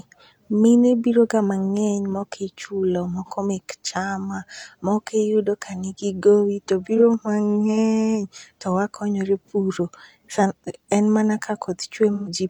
Mine biroga mang'eny, moko ichulo ,moko mek chama, moko iyudo ka nigi gowi to biro mang'eny to wakonyore puro. En mana ka koth chuwe ema ji